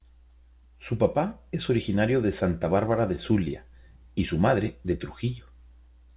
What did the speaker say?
Su papá es originario de Santa Bárbara del Zulia, y su madre de Trujillo.